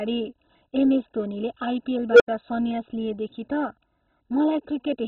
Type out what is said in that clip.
MS धोनीले आइपिएलबाट सन्यास लिएदेखि त मलाई क्रिकेट